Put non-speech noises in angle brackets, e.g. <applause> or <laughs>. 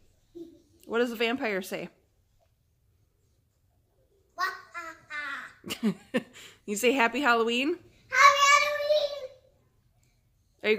What does a vampire say? <laughs> you say happy Halloween? Happy Halloween! Are you